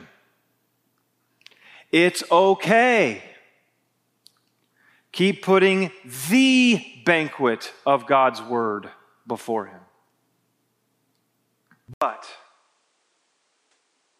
it's okay. Keep putting the banquet of God's word before Him. But